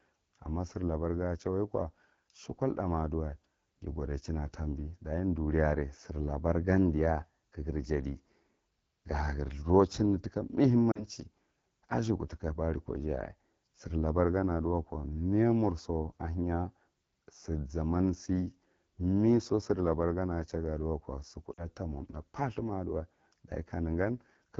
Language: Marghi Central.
anma sir labarghi ako chay shekol tha ma aduwa igoɗichin aka tambi, ɗaci ɗuri are sir labr gan viya ka gir jedi ka gir raching tika mehemmanchi asikuɗ tika bureka giyayaye, sir labar gan aɗuwan ko me a murrghe ahenya sir zaman si meso sir labar gan ako chaga a ɗuwa ko, si kuɗɗa ta mo th’a parthy ma aɗuwa, ɗachi ka negan ka